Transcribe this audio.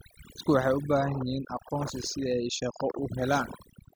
Dadku waxay u baahan yihiin aqoonsi si ay shaqo u helaan.